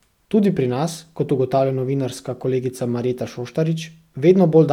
Tudi pri nas, kot ugotavlja novinarska kolegica Marjeta Šoštarič, vedno bolj